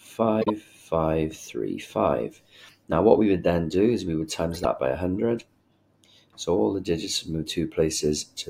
0.05535. Now what we would then do is we would times that by 100. So all the digits would move two places to